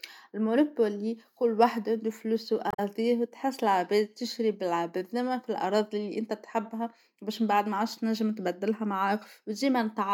المنتوبلى كل واحد يبنى فلوسه وأراضية وتحس لعبة تشرى بلعبة قدامك الأراضى اللى أنت تحبها بيش ما عادش تنجم تبدلها معاه وديما